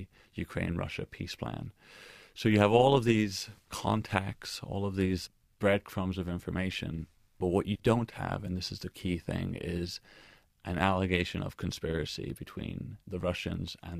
Ukraine Russia peace plan. So you have all of these contacts, all of these breadcrumbs of information. But what you don't have, and this is the key thing, is an allegation of conspiracy between the Russians and